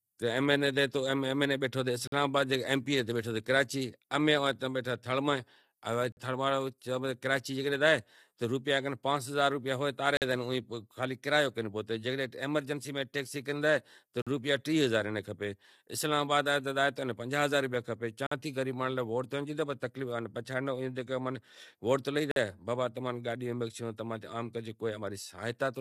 تو ایم این ے تھی تو او بیٹھو ہتو اسلام آباد تو ایم پی اے بیٹھو تو کراچی تو امیں بیٹھا تا تھڑ میں زے کو تھڑ واڑو کراچی زائے تو روپیا پانس ہزار ہوئیں تو تاں رے خالی کرایو کرے پوہچے۔ جے اسلام آباد زائے تو پنجاہ ہزار روپیا کھپیں چں تھی غریب مانڑو لا ووٹ بھی لئی زائے پنڑ کو اماں ری ساہتا تو